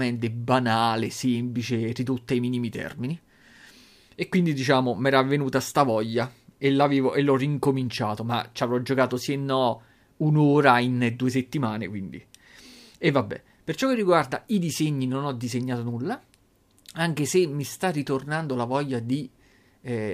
veramente banale, semplice, ridotta ai minimi termini. E quindi diciamo mi era venuta sta voglia e, l'avevo, e l'ho rincominciato, ma ci avrò giocato sì e no un'ora in due settimane, quindi. E vabbè, per ciò che riguarda i disegni non ho disegnato nulla, anche se mi sta ritornando la voglia di